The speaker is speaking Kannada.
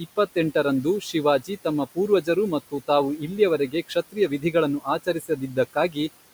ಇಪ್ಪತ್ತೆಂಟರಂದು, ಶಿವಾಜಿ ತಮ್ಮ ಪೂರ್ವಜರು ಮತ್ತು ತಾವು ಇಲ್ಲಿಯವರೆಗೆ ಕ್ಷತ್ರಿಯ ವಿಧಿಗಳನ್ನು ಆಚರಿಸದಿದ್ದಕ್ಕಾಗಿ